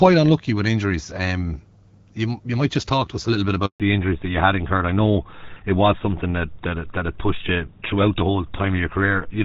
quite unlucky with injuries. Um, you, you might just talk to us a little bit about the injuries that you had incurred. I know it was something that that it, that had pushed you throughout the whole time of your career. You